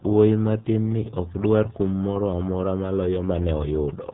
Wuoyi matin ni ok dwaro kum moro amora maloyo mane oyudo.